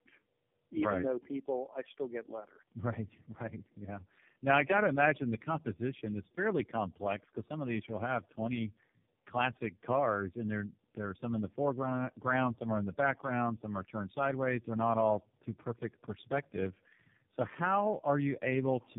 even right. though people I still get letters. Right, right, yeah. Now I got to imagine the composition is fairly complex because some of these you'll have twenty classic cars, and there there are some in the foreground, some are in the background, some are turned sideways. They're not all to perfect perspective. So how are you able to